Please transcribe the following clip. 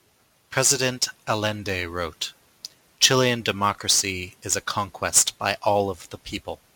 President Allende wrote: Chilean democracy is a conquest by all of the people.